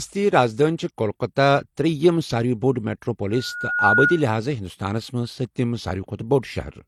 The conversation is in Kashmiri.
ریاستٕی رازدٲنہِ چھےٚ کولکَتہ، ترٛیٚیِم سارِوٕیہ بوڈ میٹروپولِس ، تہٕ آبٲدی لحاظہِ ہِنٛدُستانس منٛز سٔتیُم سارِوٕیہ کھۄتہٕ بوٚڑ شَہر۔